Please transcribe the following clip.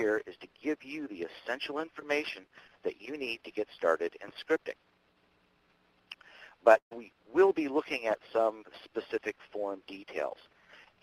here is to give you the essential information that you need to get started in scripting. But we will be looking at some specific form details.